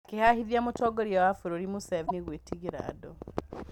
Akĩhahithia mũtongoria wa bũrũri Museveni nĩ ‘’gwitigĩra andũ’’